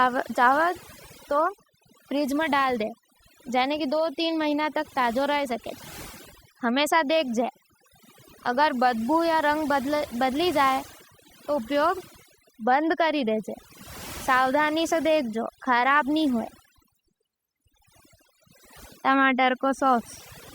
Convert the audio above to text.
चाहवे, तो फ्रीजर में डाल दे, जने दो से तीन महीना तक ताजा रह सके है। हमेशा देख ले, अगर बदबू या रंग बदल जाए, तो उपयोग मत कर, सावधानी से। टमाटर को सॉस।